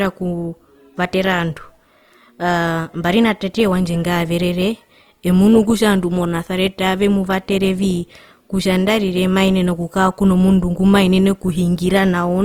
okuvatera ovandu aa mbari na tate wandje ngaverere emunu kutja ovandu monasareta aavemuvaterevii kutja andarire maenene okukaa kunomundu ngumaenene okuhingira nawo